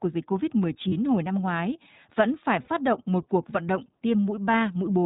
của dịch COVID-19 hồi năm ngoái, vẫn phải phát động một cuộc vận động tiêm mũi 3, mũi 4